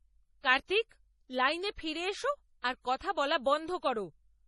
কার্তিক! লাইনে ফিরে এসো আর কথা বলা বন্ধ করো।